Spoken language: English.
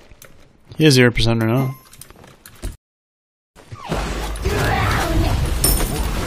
He has 0% right now.